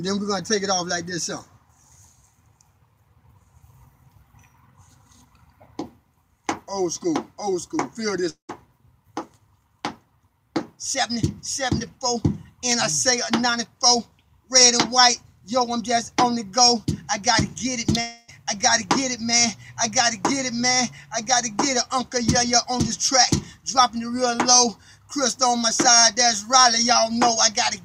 then we're going to take it off like this. So. Old school. Old school. Feel this up. 70, 74. And I say a 94. Red and white. Yo, I'm just on the go. I got to get it, I gotta get it, man. I gotta get it, man. I gotta get it, Uncle. Yeah, yeah, on this track. Dropping it real low. Crust on my side, that's Riley. Y'all know I gotta